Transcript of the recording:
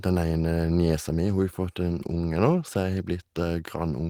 Den ene niesa mi, hu har fått en unge nå, så jeg har blitt grandonkel.